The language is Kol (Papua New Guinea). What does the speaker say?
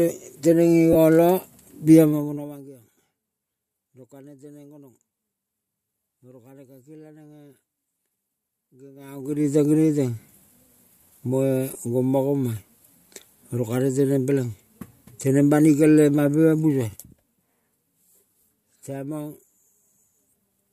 teneng nge ngang la pia ma mona mang geonga. Rang kaneng teneng gonong oro kaneng kake lanenge gengaong gene teng gene teng moe goma, goma rong karu. Teneng peleng teneng banikel emampe meng puso. Taimang